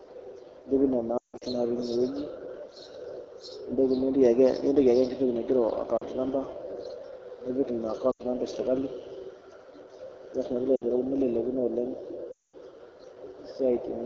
nilo nena ampa oshi napiki inewejinikintoki ayaki entoki naji account number nipik ina account number esirkali. Neleleku naa oleng esiai